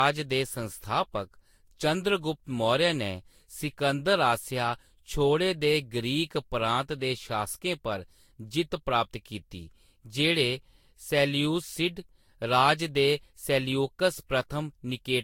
राज दे संस्थापक चंद्रगुप्त मौर्य नै सिकंदर आसेआ छोड़े दे ग्रीक प्रांत दे शासकें पर जित्त प्राप्त कीती, जेह्‌‌ड़े सेल्यूसिड राज दे सेल्यूकस प्रथम निकेटर